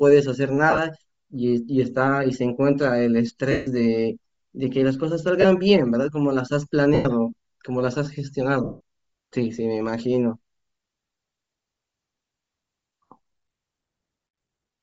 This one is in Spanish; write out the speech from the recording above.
puedes hacer nada y, y está y se encuentra el estrés de, de que las cosas salgan bien, ¿verdad? Como las has planeado, como las has gestionado. Sí, sí, me imagino.